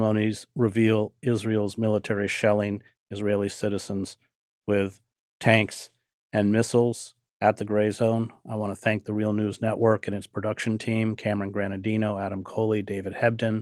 Testimonies Reveal Israel's Military Shelling Israeli Citizens with Tanks and Missiles at the Gray Zone. I want to thank the Real News Network and its production team Cameron Granadino, Adam Coley, David Hebden,